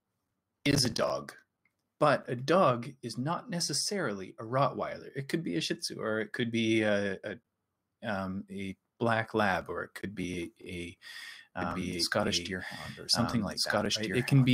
is a dog, but a dog is not necessarily a Rottweiler. It could be a Shih Tzu, or it could be a, a, um, a black lab or it could be a, um, Scottish deerhound or something like that, right? It can be